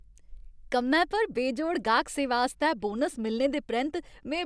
कम्मै पर बेजोड़ गाह्क सेवा आस्तै बोनस मिलने दे परैंत्त में